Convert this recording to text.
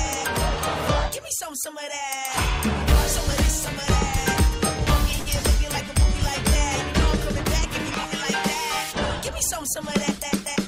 that. Give me some, some of that. Some of this, some of that. I'm here looking like a booty like that. You know I'm coming back if you do me like that. Give me some, some of that, that, that.